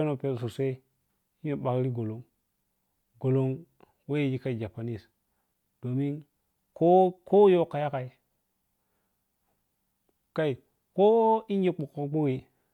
penon sosai yi bakri gulum gulum weh yiji kha ʒapanis damin kho kho yoh kha yagai, khai kho engine